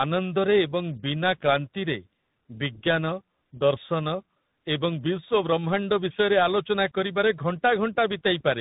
ଆନନ୍ଦରେ ଏବଂ ବିନା କ୍ଳାନ୍ତିରେ ବିଜ୍ଞାନ, ଦର୍ଶନ ଏବଂ ବିଶ୍ୱବ୍ରହ୍ମାଣ୍ଡ ବିଷୟରେ ଆଲୋଚନା କରିବାରେ ଘଣ୍ଟା ଘଣ୍ଟା ବିତାଇପାରେ